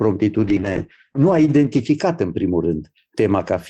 promptitudine, nu a identificat în primul rând tema ca